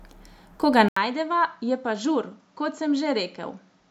Ko ga najdeva, je pa žur, kot sem že rekel.